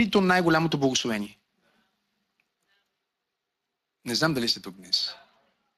най-голямото благословение. Не знам дали сте тук днес.